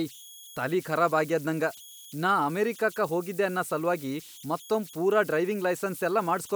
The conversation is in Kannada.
ಏಯ್ ತಲಿಖರಾಬ್ ಆಗ್ಯದ್ ನಂಗ, ನಾ ಅಮೆರಿಕಾಕ್ಕ ಹೋಗಿದ್ದೆ ಅನ್ನ ಸಲ್ವಾಗಿ ಮತ್ತೊಮ್ ಪೂರಾ ಡ್ರೈವಿಂಗ್ ಲೈಸನ್ಸ್ ಎಲ್ಲಾ